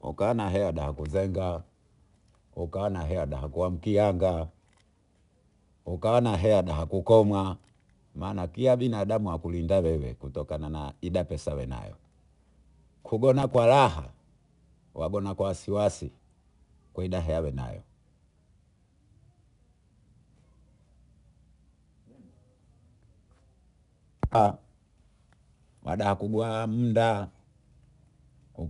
Ukaona hea dakusenga ukuona hea dakuamkiaga ukuona hea da kukoma maana kila binadamu akulindaga hiveve kutokana na aidia pesa henayo kugona kwa raha wagona kwa wasiwasi kwidahe awenayo wadakugwa mda